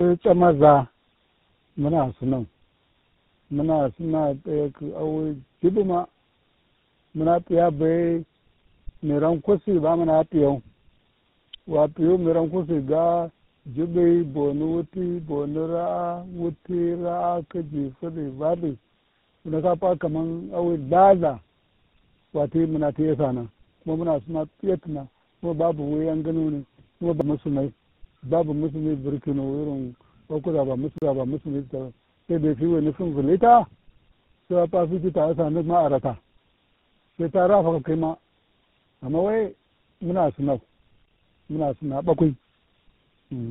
c’amaza, muna Sinau, muna Sina t’ayakhi gwi jiɓɓu ma, muna P’iyabe be miran kusi ba muna P’iyau, wa Piyu miran kusi ga, Jiɓɓi, boni wuti boni ra’a wuti, ra’a, khijji Valthi, wu ndaka P’a kamar awi LthaLtha, wati munati Ussana muna sina p’iyatina, kuma babu mussaini birkinu irin, wa kuʒa va missini, saidaifi wi nifu Vulita, sai wo P’a fici ta Ussani ma a rala, sai ta raa fakakhima, ghana we muna sinau, muna Sina ɓakwi ghin